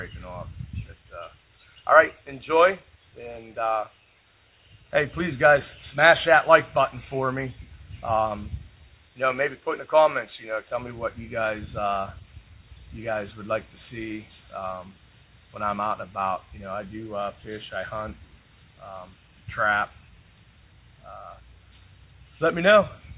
breaking off. But, uh, all right, enjoy. And uh, hey, please, guys, smash that like button for me. Um, you know, maybe put in the comments, you know, tell me what you guys, uh, you guys would like to see um, when I'm out and about. You know, I do uh, fish, I hunt, um, trap. Uh, let me know.